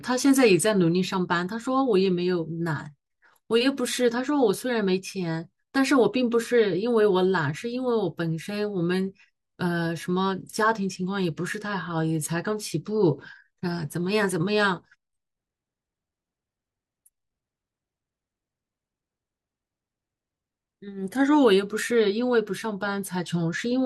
他现在也在努力上班，他说我也没有懒，我又不是，他说我虽然没钱，但是我并不是因为我懒，是因为我本身我们呃什么家庭情况也不是太好，也才刚起步，呃怎么样怎么样，嗯，他说我又不是因为不上班才穷，是因